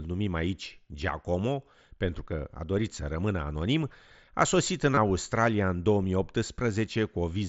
numim aici Giacomo, pentru că a dorit să rămână anonim, a sosit în Australia în 2018 cu o viză